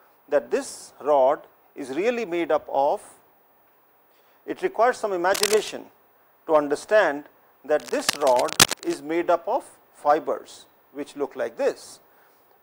that this rod is really made up of, it requires some imagination to understand that this rod is made up of fibers which look like this.